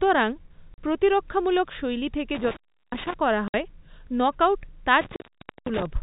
সুতরাং, প্রতিরক্ষামূলক শৈলী থেকে করা হয় নকআউট তার